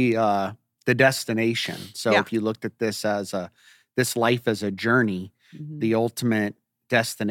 uh, the destination. So yeah. if you looked at this as a this life as a journey, mm-hmm. the ultimate destination